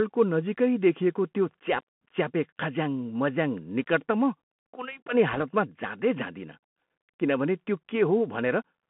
मलको नजिकै देखिएको त्यो च्यापच्यापे खज्याङ मज्याङनिकट त म कुनै पनि हालमा जाँदै जादिनँ किनभने त्यो के हो भनेर